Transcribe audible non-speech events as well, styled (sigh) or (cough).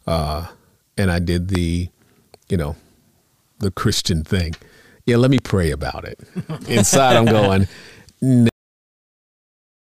Uh, and I did the, you know, the Christian thing. Yeah, let me pray about it. (laughs) Inside, I'm going, nah, interested